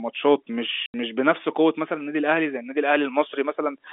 الماتشات مش مش بنفس قوة مثلا النادي الاهلي زي النادي الاهلي المصري مثلا